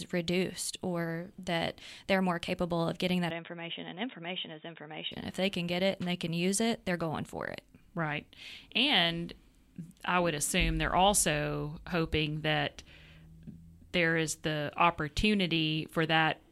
reduced or that they're more capable of getting that information and information is information if they can get it and they can use it they're going for it Right. And I would assume they're also hoping that there is the opportunity for that